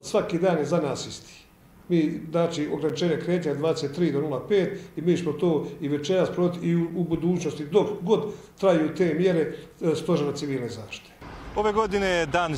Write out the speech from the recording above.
Svaki dan je za nas isti. Mi, znači, ograničenje kretnja je 23 do 05 i mi smo to i večeras proti i u budućnosti dok god traju te mjere e, stožena civilne zaštite. Ove godine Dan